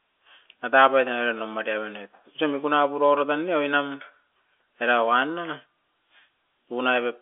ada poit era nou mate manit tsugu mikuna muro oro tania oiran era uan na, punairoit